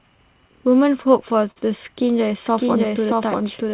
women for hope for skin that soft on to the touch